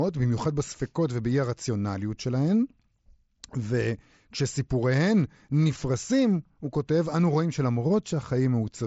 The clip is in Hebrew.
במיוחד בספקות ובאי הרציונליות שלהן, וכשסיפוריהן נפרסים, הוא כותב, אנו רואים שלמרות שהחיים מעוצבים